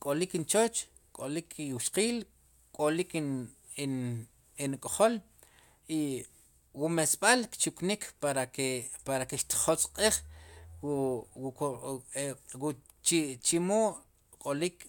K'olik nchoch k'olik iwxqiil k'olik in, in k'jol i wu mesb'al kchuknik para ke, para ke xtjosq'iij, wu chemo k'olik